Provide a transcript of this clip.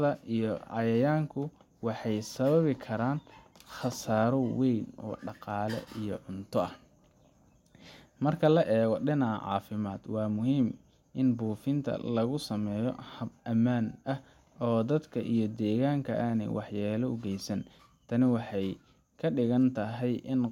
iyo cayayaanku waxay sababi karaan khasaaro weyn oo dhaqaale iyo cunto ah. Marka la eego dhinaca caafimaadka, waa muhiim in buufinta lagu sameeyo hab ammaan ah oo dadka iyo deegaanka aanay waxyeello u geysan. Taasi waxay ka dhigan tahay in